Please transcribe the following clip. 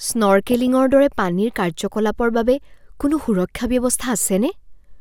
স্নৰ্কেলিংৰ দৰে পানীৰ কাৰ্যকলাপৰ বাবে কোনো সুৰক্ষা ব্যৱস্থা আছেনে?